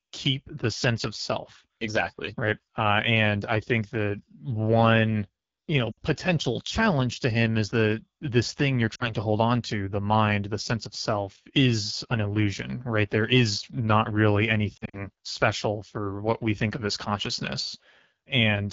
keep the sense of self Exactly. Right. Uh, and I think that one, you know, potential challenge to him is that this thing you're trying to hold on to, the mind, the sense of self, is an illusion, right? There is not really anything special for what we think of as consciousness. And